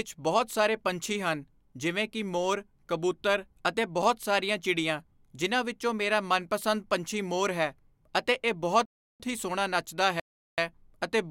ਵਿੱਚ ਬਹੁਤ ਸਾਰੇ ਪੰਛੀ ਹਨ ਜਿਵੇਂ ਕਿ ਮੋਰ ਕਬੂਤਰ ਅਤੇ ਬਹੁਤ ਸਾਰੀਆਂ ਚਿੜੀਆਂ ਜਿਨ੍ਹਾਂ ਵਿੱਚੋਂ ਮੇਰਾ ਮਨਪਸੰਦ ਪੰਛੀ ਮੋਰ ਹੈ ਅਤੇ ਇਹ ਬਹੁਤ ਹੀ ਸੋਹਣਾ ਨੱਚਦਾ ਹੈ ਅਤੇ